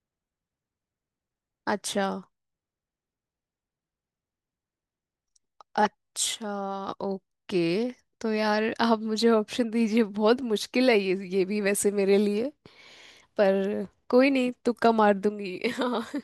अच्छा अच्छा ओके तो यार आप मुझे ऑप्शन दीजिए बहुत मुश्किल है ये ये भी वैसे मेरे लिए पर कोई नहीं तुक्का मार दूंगी हाँ